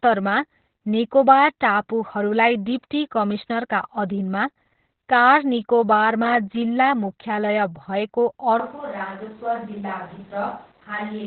निकोबार टापुहरूलाई डिप्टी कमिस्नरका अधीनमा, कार निकोबारमा जिल्ला मुख्यालय भएको अर्को राजस्व जिल्लाभित्र हालिएको